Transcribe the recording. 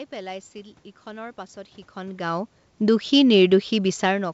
পেলাইছিল ইখনৰ পাছত সিখন গাঁও দোষী নিৰ্দোষী বিচাৰ